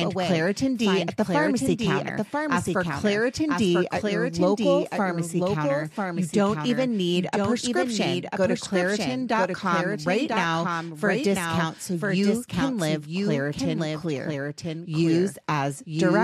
away. Find Claritin D at the pharmacy counter. Ask for Claritin at your local pharmacy counter. You don't even need a prescription. Go to Claritin.com right now for a discount so you can live Claritin clear. Use